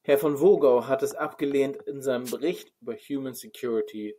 Herr von Wogau hat es abgelehnt, in seinem Bericht über "Human Security"